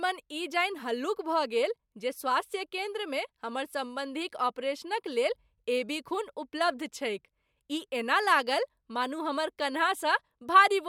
मन ई जानि हल्लुक भऽ गेल जे स्वास्थ्य केन्द्रमे हमर सम्बन्धीक ऑपरेशनक लेल एबी खून उपलब्ध छैक। ई एना लागल मानू हमर कन्हासँ भारी